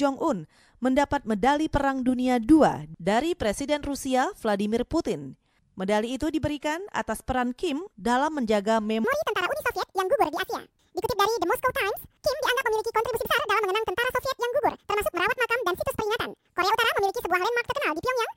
Jong-un mendapat medali Perang Dunia II dari Presiden Rusia Vladimir Putin. Medali itu diberikan atas peran Kim dalam menjaga memori tentara Uni Soviet yang gugur di Asia. Dikutip dari The Moscow Times, Kim dianggap memiliki kontribusi besar dalam mengenang tentara Soviet yang gugur, termasuk merawat makam dan situs peringatan. Korea Utara memiliki sebuah landmark terkenal di Pyongyang